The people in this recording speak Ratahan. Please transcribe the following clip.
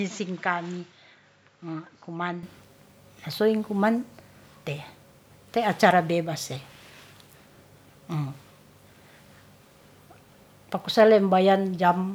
kami kuman nasoi kuman te, te` acara bebase, pakusale mbayan jam